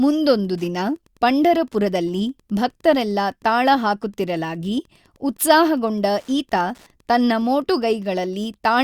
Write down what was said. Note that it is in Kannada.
ಮುಂದೊಂದು ದಿನ ಪಂಢರಪುರದಲ್ಲಿ ಭಕ್ತರೆಲ್ಲ ತಾಳ ಹಾಕುತ್ತಿರಲಾಗಿ ಉತ್ಸಾಹಗೊಂಡ ಈತ ತನ್ನ ಮೋಟುಗೈಗಳಲ್ಲಿ